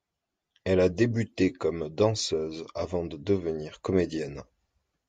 Elle a débuté comme danseuse avant de devenir comédienne.